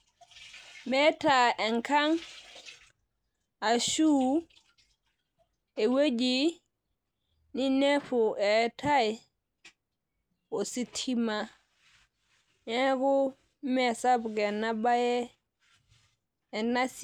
meeta enkang ashu eweuji ninepu eetae ositima , neeku mmee sapuk enabae , enasiai